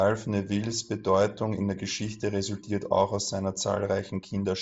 Ralph Nevilles Bedeutung in der Geschichte resultiert auch aus seiner zahlreichen Kinderschar.